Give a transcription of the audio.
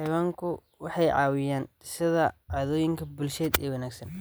Xayawaanku waxay caawiyaan dhisidda caadooyinka bulsheed ee wanaagsan.